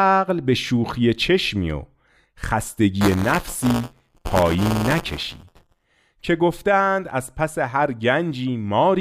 عقل به شوخی چشمی و خستگی نفسی پایین نکشید که گفتند از پس هر گنجی ماری